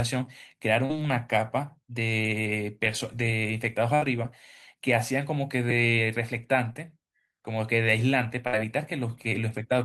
congelación, crearon una capa de, perso- de infectados arriba que hacían como que de reflectante, como que de aislante, para evitar que los, que los infectados